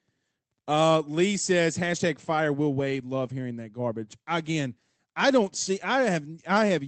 Uh, Lee says hashtag fire will Wade. Love hearing that garbage again. I don't see. I have. I have